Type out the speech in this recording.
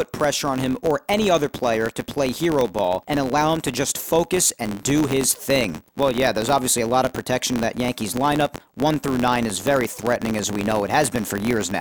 put pressure on him or any other player to play hero ball and allow him to just focus and do his thing. Well, yeah, there's obviously a lot of protection in that Yankees lineup. 1 through 9 is very threatening as we know it has been for years